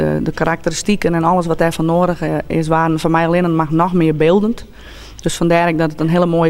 de karakteristieken en alles wat daarvan nodig eh, is, waren voor mij alleen maar nog meer beeldend. Dus vandaar dat het een hele mooie